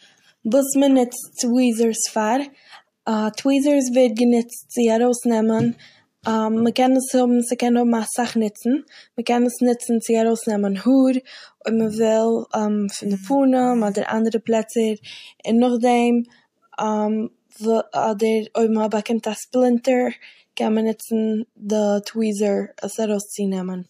וואס מ'נוצט טוויזערס פאר. טוויזערס ווערט גענוצט צו ארויסנעמען- מ'קען עס האבן- ס'קען האבן אסאך נוצן. מ'קען עס נוצן צו ארויסנעמען האר אויב מ'וויל פון די פנים אדער אנדערע פלעצער, און נאכדעם וו- אדער אויב מ'באקומט א ספלינטער קען מען נוצן די טוויזער עס צו ארויסנעמען.